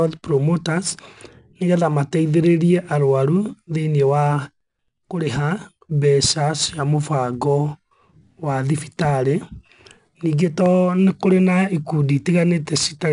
health promoters nĩgetha mateithĩrĩrie arwarũ thĩiniĩ wa kũrĩha mbeca cia mũbango wa thibitarĩ. Ningĩ to nĩkũrĩ na ikũndi itiganĩte citarĩ